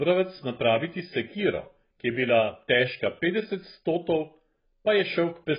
Bobrovec napraviti sekiro, ki je bila težka petdeset stotov, pa je šel k